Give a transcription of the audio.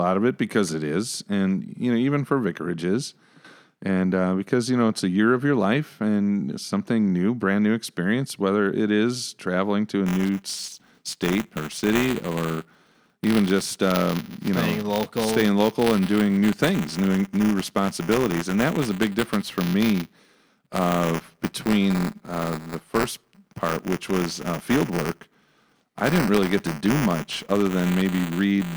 out of it because it is, and you know, even for vicarages, and uh, because you know it's a year of your life and something new, brand new experience, whether it is traveling to a new s- state or city or even just um, you staying know local. staying local and doing new things, new new responsibilities, and that was a big difference for me uh, between uh, the first part, which was uh, field work. I didn't really get to do much other than maybe read